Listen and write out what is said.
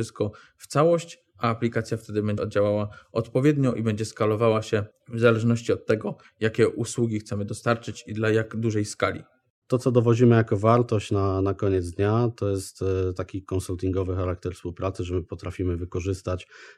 wszystko w całość, a aplikacja wtedy będzie oddziałała odpowiednio i będzie skalowała się w zależności od tego, jakie usługi chcemy dostarczyć i dla jak dużej skali. To, co dowodzimy jako wartość na, na koniec dnia, to jest e, taki konsultingowy charakter współpracy, że my potrafimy wykorzystać